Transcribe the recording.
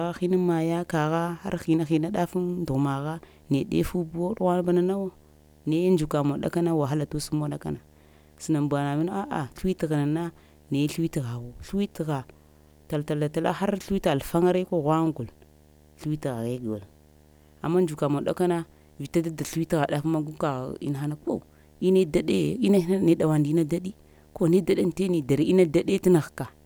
hinaŋ maya kagna har hina-hina ɗaf aŋ dughumagha neɗe fubuwo ɗughwanb nanawu, naye dzuka muwa kaɗakana wahala tos muwa ɗakana sənaŋ bna ah sləwitgha nana naye sləwitgha, sləwitgha tal-tala-tala har sləwitgha alfaŋare ko ghwaŋa gol sləwitghaghe gol amma dzukanuwa ɗakana kana vita dada sləwitghargh dafa, mog kagh inna ko inne daɗe, inahana ne ɗawaŋaɗ nda ina daɗi ko ne daɗ aŋtene, dari inna daɗe tə nəghka,